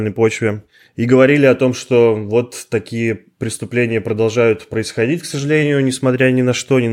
почве, и говорили о том, что вот такие преступления продолжают происходить, к сожалению, несмотря ни на что, ни